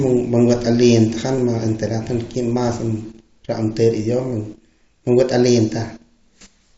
man wat'aliim ta han ma han ta más reh oontera idioma man wat'aliim ta.